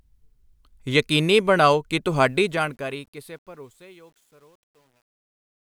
ਯਕੀਨੀ ਬਣਾਓ ਕਿ ਤੁਹਾਡੀ ਜਾਣਕਾਰੀ ਕਿਸੇ ਭਰੋਸੇਯੋਗ ਸਰੋਤ ਤੋਂ ਹੈ।